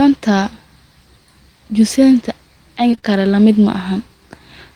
fanta, jusinta kale lamid maaxan